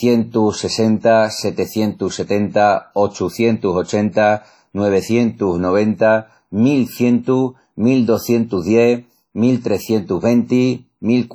seicientus sessenta, setecientus setenta, ochucientus ochenta, nuevecientus noventa, mil cientu, mil docientus dies, mil trecientus venti, mil